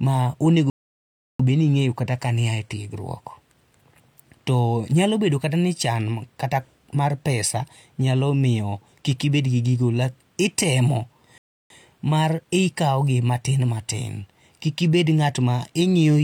ma onego bed ni ing'eyo kata ka ne ia e tiegruok. To nyalo bedo kata ni chan kata mar pesa nyalo miyo kik ibedgi gigo to itemo, mar ikaogi kata matin matin. Kik ibed ng'at ma ing'iyo